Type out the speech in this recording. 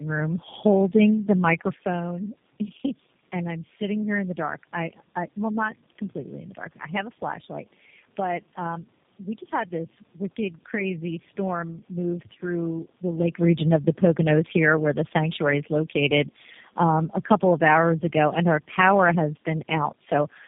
room holding the microphone. and I'm sitting here in the dark. I, I well, not completely in the dark. I have a flashlight, but um, we just had this wicked, crazy storm move through the lake region of the Poconos here, where the sanctuary is located, um, a couple of hours ago, and our power has been out. So